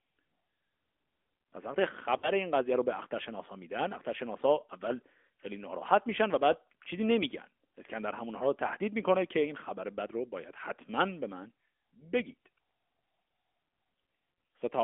پس وقتی خبر این قضیه رو به اخترشناسا میدن اخترشناسا اول خیلی ناراحت میشن و بعد چیزی نمیگن اسکندر همونها رو تهدید میکنه که این خبر بد رو باید حتما به من بگید ستاره